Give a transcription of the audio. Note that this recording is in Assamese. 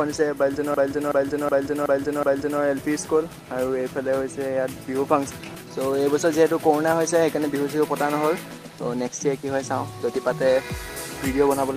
হৈছে বাইলজনৰ এল পি স্কুল আৰু এইফালে হৈছে ইয়াত বিহু ফাংচন চ' এইবছৰ যিহেতু কৰোণা হৈছে সেইকাৰণে বিহু চিহু পতা নহ'ল ত' নেক্সট ইয়েৰ কি হয় চাওঁ যদি পাতে ভিডিঅ' বনাবলৈ